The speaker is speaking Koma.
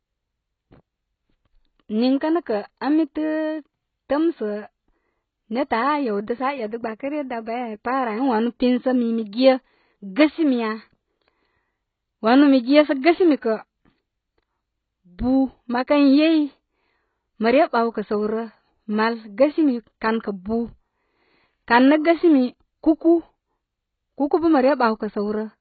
Niŋkə nə' kə' ən mi tə'ə' təə'm sə' netə' aa yewdə staurn a e'də gbakə re, dabair ai pa rə ai, ən wanu pin sə mi mi ge gəsimi ya. wanu mi ge sə gəsimi kə' buu, mə kən yey, mə re ɓawsəwrə. Mal gasimi kan kə' buu. kan nə gəsimi kuku, kuku bə ma re ɓawkə' səw rə.